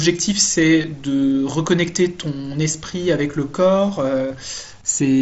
l'objectif, c'est de reconnecter ton esprit avec le corps. euh, c'est